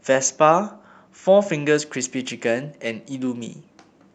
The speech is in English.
Vespa Four Fingers Crispy Chicken and Indomie